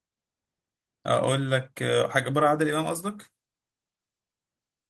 واقول لك آه، حاجه بره عادل امام قصدك